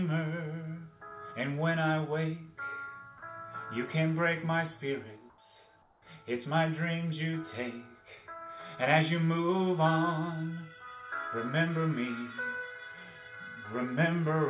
dreamer and when I wake, you can break my spirits. It's my dreams you take. And as you move on, remember me. Remember